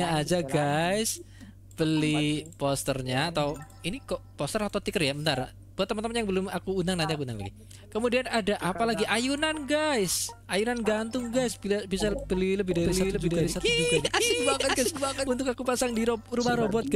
aja, guys. Beli posternya atau ini kok poster atau tiker ya? Bentar, buat teman-teman yang belum aku undang nanti aku undang lagi. Kemudian ada apa lagi? Ayunan guys, ayunan gantung guys, Bila, bisa oh. beli lebih dari satu juga nih. Hii, asik banget guys. Untuk aku pasang di ro rumah robot